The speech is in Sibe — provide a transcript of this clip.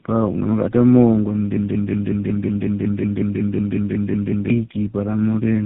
pau nga napo te moo gong kiki palamoo lenuko,